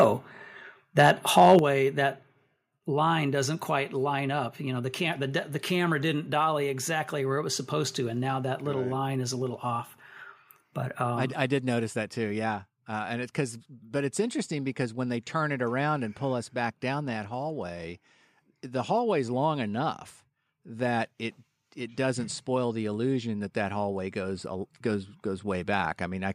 oh, that hallway, that line doesn't quite line up. You know, the cam the the camera didn't dolly exactly where it was supposed to, and now that little right. line is a little off. But um, I, I did notice that too. Yeah, uh, and it's because, but it's interesting because when they turn it around and pull us back down that hallway, the hallway's long enough that it it doesn't spoil the illusion that that hallway goes goes goes way back. I mean, I